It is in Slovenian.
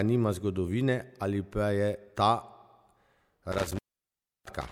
nima zgodovine, ali pa je ta